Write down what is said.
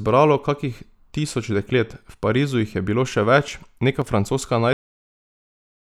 zbralo kakih tisoč deklet, v Parizu jih je bilo še več, neka francoska